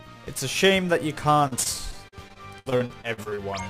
it's a shame that you can't learn everyone's.